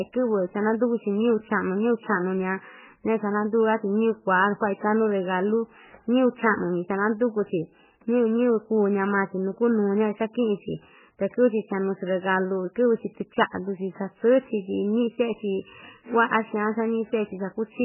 ikɨꞌvɨ cha naduku‑chi ñiyɨvɨ chaꞌnu ñiyɨvɨ chaꞌnu ñi aa ña ichanandukuka‑chi ñiyɨvɨ kuaꞌa kuaꞌa itanu regalu ñiyɨvɨ chaꞌnu‑ñi chananduku‑chi ñiyɨvɨ ñiyɨvɨ kuuñika maa‑chi nuu kuu nuu ñi ka ichakiꞌin‑chi ta ikɨꞌvɨ‑chi chanu‑chi regalu ikɨꞌvɨ‑chi tɨchaꞌa tuku‑chi sasɨ‑chi tyi iñiꞌin seꞌe‑chi kuaꞌa xaan cha iñiꞌin seꞌe‑chi chakuchii‑chi